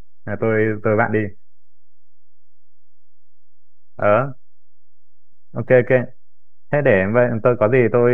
à, tôi tôi bạn đi ờ ok ok thế để vậy tôi có gì tôi